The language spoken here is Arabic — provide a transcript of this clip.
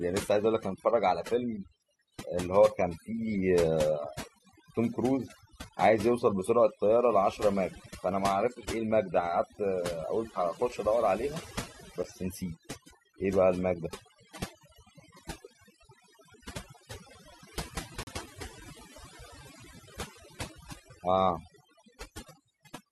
دي انا لسه عايز اقول لك انا متفرج على فيلم اللي هو كان فيه آه، توم كروز عايز يوصل بسرعة الطيارة ل 10 ماج فأنا ما عرفتش إيه الماج ده قعدت آه، أقول هخش أدور عليها بس نسيت إيه بقى الماج ده؟ آه